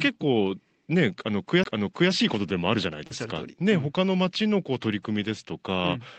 結構ね、あの悔しいことでもあるじゃないですか。ね、うん、他の町のこう取り組みですとか、